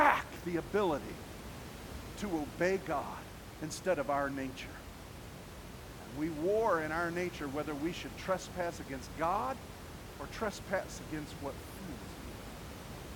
back the ability to obey God instead of our nature. And we war in our nature whether we should trespass against God or trespass against what feels good.